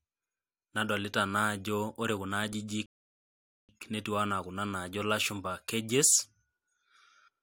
nadolta ajo ore kuna ajijik netiu ana kuna najo lashumba cages